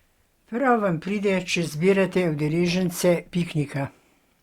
Prav vam pride, če zbirate udeležence piknika.